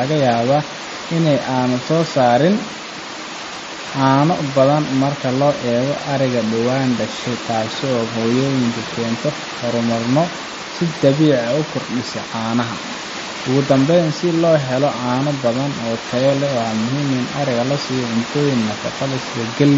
laga yaabaa in aanay soo saarin caano badan marka loo eego ariga dhowaan dhashay taasoo ay hooyonimada keento hormoonnada si dabiici ah u kordhiya caanaha ugu dambayn si loo helo caano badan oo tayo leh waa muhiim in ariga la siiyo cunto nafaqo leh sida galley,